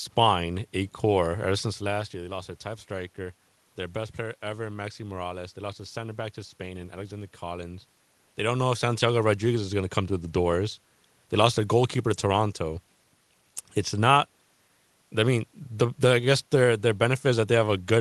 spine, a core. Ever since last year, they lost their type striker, their best player ever, Maxi Moralez. They lost a center back to Spain and Alexander Callens. They don't know if Santiago Rodriguez is going to come through the doors. They lost a goalkeeper to Toronto. It's not. I mean, the, the I guess their their benefit is that they have a good